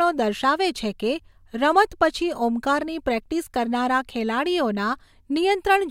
દર્શાવે છે કે રમત પછી ઓમકારની પ્રેક્ટિસ કરનારા ખેલાડીઓના નિયંત્રણ